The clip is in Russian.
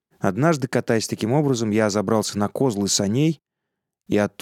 Однажды, катаясь таким образом, я забрался на козлы саней и оттуда